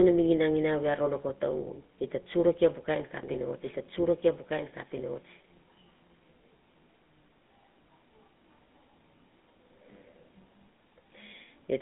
mi ngina nginou aron ko ta u i ta tsurakia bu kain kapinotsi i